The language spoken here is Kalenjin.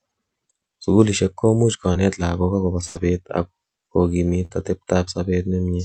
sugulisiek komuch koneet lagok agobo sobet, ak kogimit atebtab sobet nemie